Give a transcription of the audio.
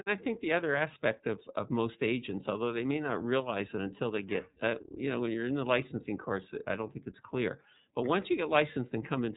I think the other aspect of, of most agents, although they may not realize it until they get, uh, you know, when you're in the licensing course, I don't think it's clear. But once you get licensed and come into